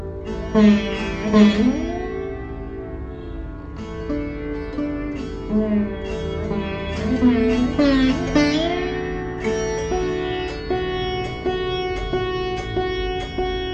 Mm-hmm.